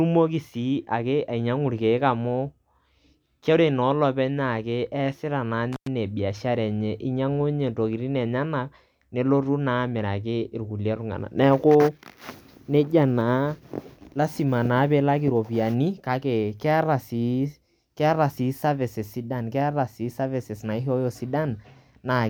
itumoki sii ainyangu irkieek amu ore naa olopeny na kesita naa anaa biashara enye, inyiangu ninye intokitin enyenak nelotu naa amiraki irkulie tunganak .neaku nejia naa lasima naa polak iropiyiani kake keeta sii keeta sii services sidan. keeta sii[cs services naishooyo sidan maa